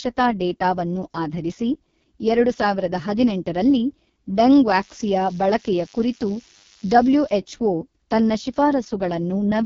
ಡೇಟಾವನ್ನು ಆಧರಿಸಿ, ಎರಡ ಸಾವಿರದ ಹದಿನೆಂಟರಲ್ಲಿ ಡೆಂಗ್‌ವಾಕ್ಸಿಯಾ ಬಳಕೆಯ ಕುರಿತು ಡಬ್ಲುಎಚ್‌ಓ ತನ್ನ ಶಿಫಾರಸುಗಳನ್ನು